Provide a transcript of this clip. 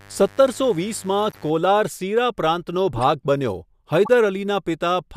સત્તરસો વીસમાં, કોલાર સીરા પ્રાંતનો ભાગ બન્યો, હૈદર અલીના પિતા